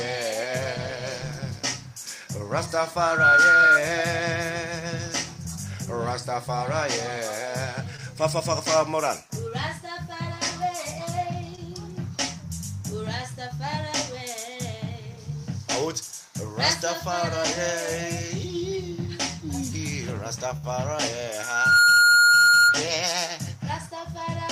Rastafari, Rastafari, fa fa fa fa moral. Rastafari, Rastafari. Rastafari. Yeah.